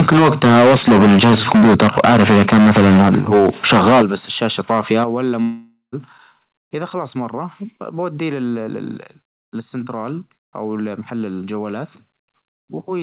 وجتها وصله بالجهاز الكمبيوتر اعرف اذا كان مثلا هل هو شغال بس الشاشة طافية ولا مو اذا خلاص مرة بوديه للسنترال او لمحل الجوالات وهو